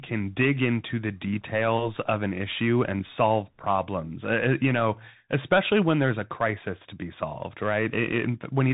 can dig into the details of an issue and solve problems. Uh, uh you know, especially when there's a crisis to be solved, right? It, it, when he